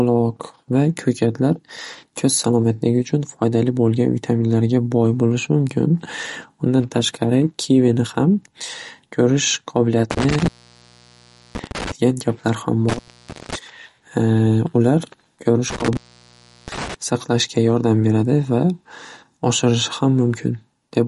ismaloq va ko'katlar ko'z salomatligi uchun foydali bo'lgan vitaminlarga boy bo'lishi mumkin. Undan tashqari kiwini ham ko'rish qobiliyatini digan gaplar ham Ular ko'rish saqlashga yordam beradi va oshirishi ham mumkin.